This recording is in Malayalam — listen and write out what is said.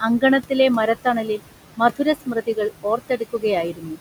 അങ്കണത്തിലെ മരത്തണലിൽ മധുര സ്മൃതികൾ ഓർത്തെടുക്കുകയായിരുന്നു